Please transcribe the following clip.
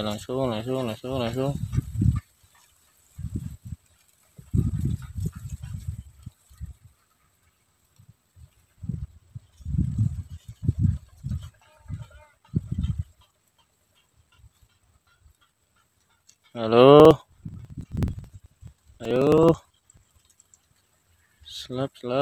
langsung langsung langsung langsung Halo. selap